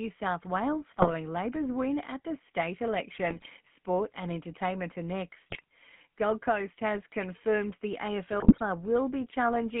South Wales following Labor's win at the state election. Sport and entertainment are next. Gold Coast has confirmed the AFL club will be challenging